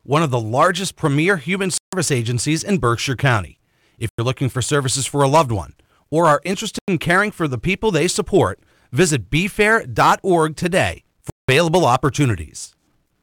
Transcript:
one of the largest premier human service agencies in Berkshire County. If you're looking for services for a loved one or are interested in caring for the people they support, visit bfair.org today for available opportunities.